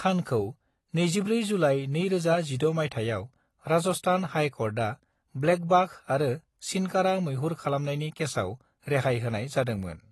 खानखौ 24 जुलाइ 2016 मायथाइयाव Rajasthan high court blackbuck आरो चिनकारा मैहुर खालामनायनि केसाव रेहाय होनाय जादोंमोन।